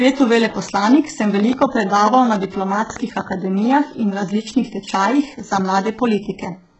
svetu veleposlanik, sem veliko predaval na diplomatskih akademijah in različnih tečajih za mlade politike.